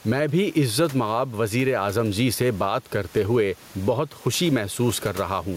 میں بھی عزت مآب وزیر اعظم جی سے بات کرتے ہوئے بہت خوشی محسوس کر رہا ہوں۔